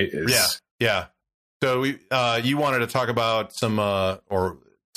Is... Yeah, yeah. So we, uh, you wanted to talk about some uh, or